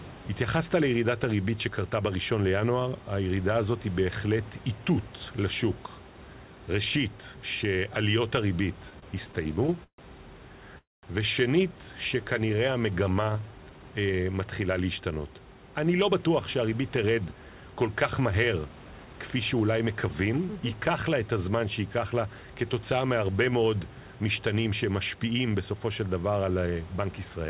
התייחסת לירידת הריבית שקרתה בראשון לינואר, הירידה הזאת היא בהחלט איתות לשוק. ראשית, שעליות הריבית הסתיימו, ושנית, שכנראה המגמה אה, מתחילה להשתנות. אני לא בטוח שהריבית תרד כל כך מהר כפי שאולי מקווים, ייקח לה את הזמן שייקח לה כתוצאה מהרבה מאוד משתנים שמשפיעים בסופו של דבר על אה, בנק ישראל,